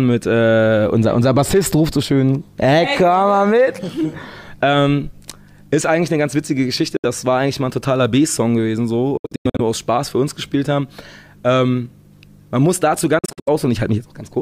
mit äh, unser, unser Bassist ruft so schön, hey, komm mal mit. ähm, ist eigentlich eine ganz witzige Geschichte. Das war eigentlich mal ein totaler B-Song gewesen, so, den wir nur aus Spaß für uns gespielt haben. Ähm, man muss dazu ganz kurz ausholen, ich halte mich jetzt auch ganz